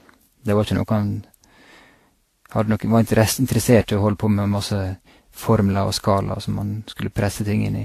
Det var ikke noe han hadde noe var interess interessert i å holde på med masse formler og skalaer som han skulle presse ting inn